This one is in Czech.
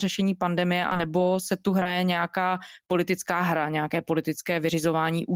řešení pandemie, anebo se tu hraje nějaká politická hra, nějaké politické vyřizování